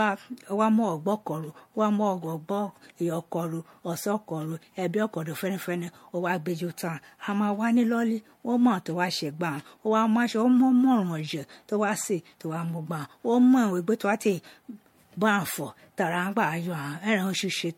mogho gbo ko̱ro owa mogho gbo iro koro, osa oko no, ebi oko ro de fenefene o wa beju to aghan, aghan ma wa ni iloli o, ma urun to wo wa tse gbe aghan, o wa ma omo oronron ofo to wan wa se ti wo wa mu gbe a ghan, o wea owun egbe fi o wa te baghan fo tara tara gha wa gba you agha enan re tse utse utse